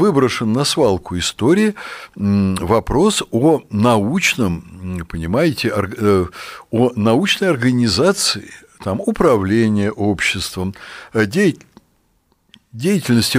выброшен на свалку истории вопрос о научном, понимаете, э, о научной организации, там, управления обществом, э, деятельности